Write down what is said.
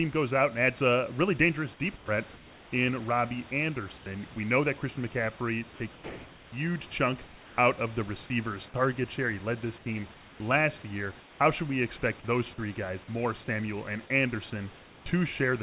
goes out and adds a really dangerous deep threat in Robbie Anderson. We know that Christian McCaffrey takes a huge chunk out of the receiver's target share. He led this team last year. How should we expect those three guys, Moore, Samuel, and Anderson, to share the